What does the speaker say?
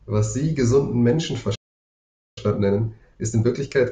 Was Sie gesunden Menschenverstand nennen, ist in Wirklichkeit